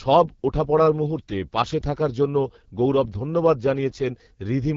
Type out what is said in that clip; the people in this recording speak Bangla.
সব ওঠাপড়ার মুহূর্তে পাশে থাকার জন্য গৌরব ধন্যবাদ জানিয়েছেন